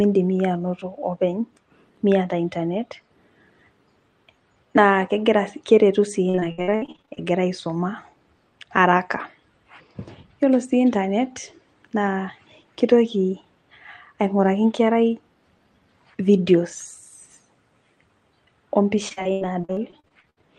nemidim iyie anoto openy miata internet naa kegira , keretu sii inakerai egira aisuma araka ,yiolo sii internet naa kitoki ainguraki enkerai , videos ompishai nadol